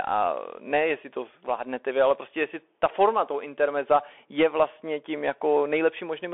a ne, jestli to zvládnete vy, ale prostě jestli ta forma toho intermeza je vlastně tím jako nejlepším možným